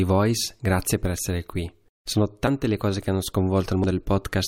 Voice, grazie per essere qui. Sono tante le cose che hanno sconvolto il mondo del podcast